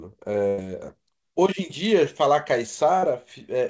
É, hoje em dia, falar caiçara fi-